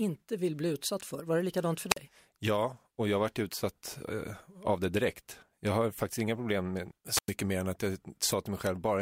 inte vill bli utsatt för. Var det likadant för dig? Ja, och jag varit utsatt eh, av det direkt. Jag har faktiskt inga problem med mycket mer än att jag sa till mig själv, bara